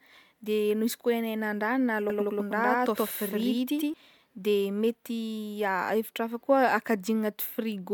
de misy koa henahenan-draha na laokolaokon-draha atao frity de mety hevitry hafa koa afaka akajiagna agnaty frigo